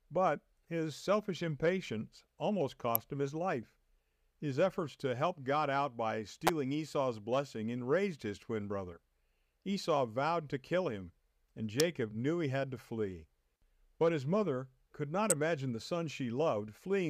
But his selfish impatience almost cost him his life. His efforts to help God out by stealing Esau's blessing enraged his twin brother. Esau vowed to kill him, and Jacob knew he had to flee. But his mother could not imagine the son she loved fleeing